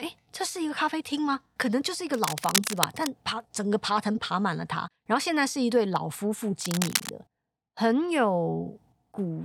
哎，这是一个咖啡厅吗？可能就是一个老房子吧。但爬整个爬藤爬满了它，然后现在是一对老夫妇经营的，很有古